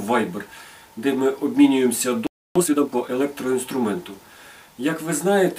Viber, де ми обмінюємося досвідом по електроінструменту. Як ви знаєте,